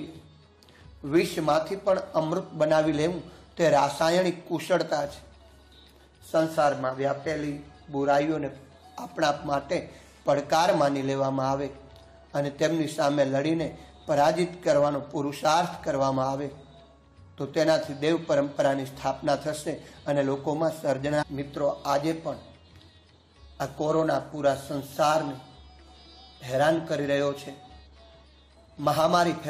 વિષમાંથી પણ અમૃત બનાવી લેવું તે રાસાયણિક કુશળતા છે સંસારમાં વ્યાપેલી બુરાઈઓને આપણા માટે પડકાર માની લેવામાં આવે અને તેમની સામે લડીને પરાજિત કરવાનો પુરુષાર્થ કરવામાં આવે તો તેનાથી દેવ પરંપરાની સ્થાપના થશે અને લોકોમાં સર્જનાત્મક મિત્રો આજે પણ આ કોરોના પૂરા સંસારને હેરાન કરી રહ્યો છે મહામારી